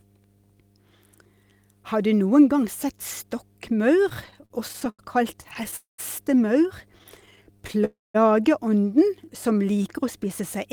Har du noen gang sett stokkmaur, også kalt hestemaur, plageånden som liker å spise seg